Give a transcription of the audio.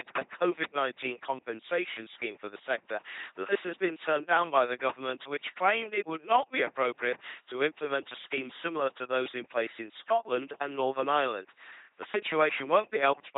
a COVID 19 compensation scheme for the sector, but this has been turned down by the government, which claimed it would not be appropriate to implement a scheme similar to those in place in Scotland and Northern Ireland. The situation won't be helped by